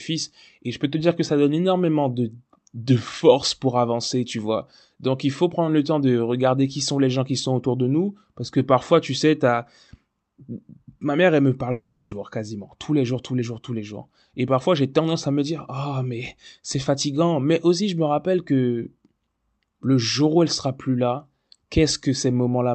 petit-fils. Et je peux te dire que ça donne énormément de, de force pour avancer, tu vois. Donc il faut prendre le temps de regarder qui sont les gens qui sont autour de nous, parce que parfois, tu sais, t'as ma mère, elle me parle jours, quasiment. Tous les jours, tous les jours, tous les jours. Et parfois, j'ai tendance à me dire, ah, mais c'est fatigant. Mais aussi, je me rappelle que le jour où elle sera plus là, qu'est-ce que ces moments-là